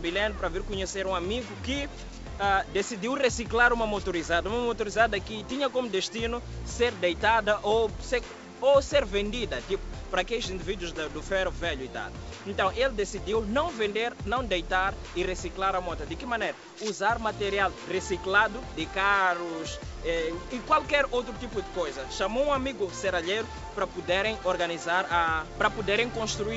Belém para vir conhecer um amigo que Uh, decidiu reciclar uma motorizada. Uma motorizada que tinha como destino ser deitada ou ser ou ser vendida, tipo, para aqueles indivíduos do, do ferro velho e tal. Então ele decidiu não vender, não deitar e reciclar a moto. De que maneira? Usar material reciclado de carros eh, e qualquer outro tipo de coisa. Chamou um amigo serralheiro para poderem organizar, a, para poderem construir